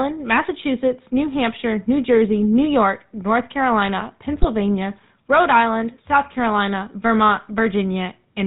Massachusetts, New Hampshire, New Jersey, New York, North Carolina, Pennsylvania, Rhode Island, South Carolina, Vermont, Virginia, and